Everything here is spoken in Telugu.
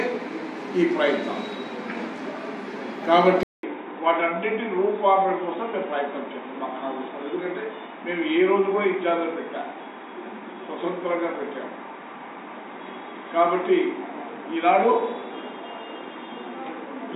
ఈ ప్రయత్నాలు కాబట్టి వాటన్నింటి రూపాపణ కోసం మేము ప్రయత్నం చేస్తాం మా కాంగ్రెస్ ఎందుకంటే మేము ఏ రోజు కూడా ఇన్ఛార్జ్లో పెట్టాం స్వతంత్రంగా పెట్టాము కాబట్టి ఈనాడు